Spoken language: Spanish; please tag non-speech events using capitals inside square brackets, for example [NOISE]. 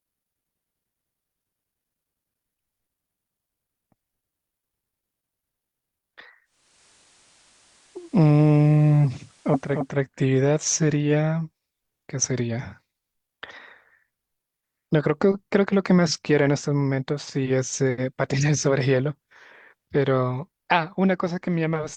Mm, otra actividad sería, ¿qué sería? No, creo que, creo que lo que más quiero en estos momentos sí es eh, patinar [LAUGHS] sobre hielo, pero, ah, una cosa que me llama